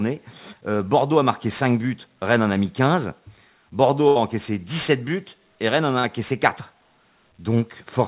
Bordeaux a marqué 5 buts, Rennes en a mis 15. Bordeaux a encaissé 17 buts et Rennes en a encaissé 4. Donc